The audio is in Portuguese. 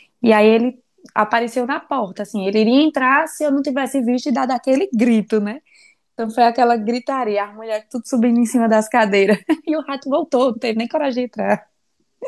E aí ele apareceu na porta, assim, ele iria entrar se eu não tivesse visto e dado aquele grito, né? Então foi aquela gritaria, as mulheres tudo subindo em cima das cadeiras. E o rato voltou, não teve nem coragem de entrar.